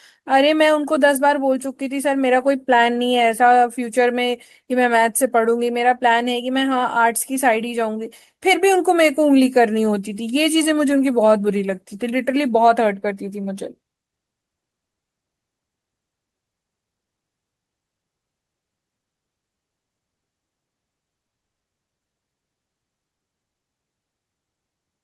अरे मैं उनको दस बार बोल चुकी थी सर मेरा कोई प्लान नहीं है ऐसा फ्यूचर में कि मैं मैथ से पढ़ूंगी मेरा प्लान है कि मैं हाँ आर्ट्स की साइड ही जाऊंगी फिर भी उनको मेरे को उंगली करनी होती थी ये चीजें मुझे उनकी बहुत बुरी लगती थी लिटरली बहुत हर्ट करती थी मुझे